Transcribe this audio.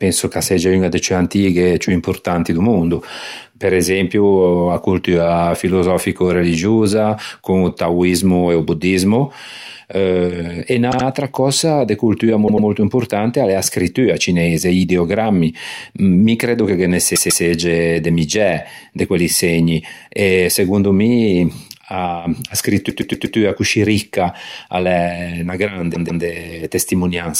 penso ch'a segge uña de ciù antighe e ciù importanti do mondo. Per esempio a coltua filosofico-religiosa con o taoismo e o buddismo, eh e unn'atra cösa de coltua molto importante a l'é a scrittua cineise, i ideogrammi, mi creddo che ghe ne segge de miggiæ de quelli segni e segondo mi a a scrittua coscì ricca a l'é 'na grande testimoniansa